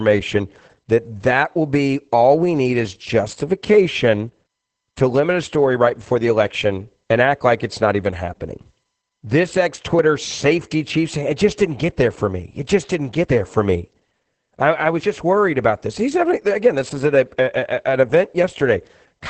that that will be all we need is justification to limit a story right before the election and act like it's not even happening. This ex Twitter safety chief saying, it just didn't get there for me. It just didn't get there for me. I, I was just worried about this. He's having again. This is at a, a, a, an event yesterday.